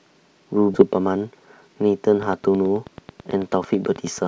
Rubiah Suparman Nathan Hartono and Taufik Batisah